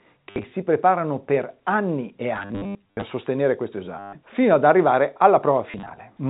che si preparano per anni e anni per sostenere questo esame, fino ad arrivare alla prova finale.